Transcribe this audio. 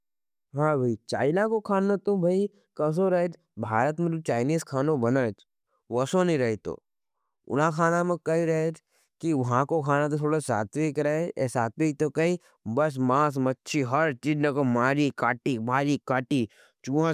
हाँ भाई, चाइना को खाना तो भाई कसो रहे थो। भारत में तो चाइनेश खाना बनाये थो, वसो नहीं रहे थो। उना खाना में कही रहे थो, कि वहाँ को खाना तो सत्विक रहे थो। ये सत्विक तो कही, बस मास, मच्ची, हर चीद नहीं कही, मारी, काटी, मारी, काटी, चुहां